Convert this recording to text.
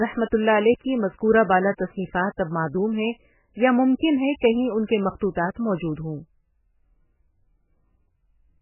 نضرؒ کی مذکورہ بالا تصنیفات اب معدوم ہیں، یا ممکن ہے کہیں ان کے مخطوطات موجود ہوں۔